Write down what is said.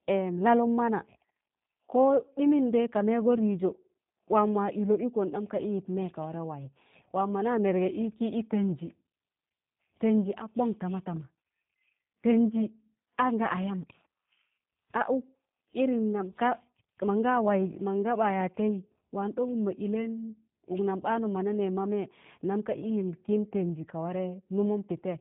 warẹ lalụn mana ko ɗimin dai ka mẹẹ ga rịjọ wam ma ịlọ ịkọ ndam kanụm yịp mẹẹ ka warẹ wayị. wam mọna mẹrgẹ ịkị ị tẹnjị tẹnjị a kọn tama tama tẹnjị anga ayam a ụk irim mọnga ɓaa yas tẹị wam ɗọk mọ ịlẹm ụk nam ɓ̣aanụm mọna nẹ ma mẹẹ ndam ka ɗụm yịl kịn tẹnjị ka warẹ nụmụm pịtẹịyẹ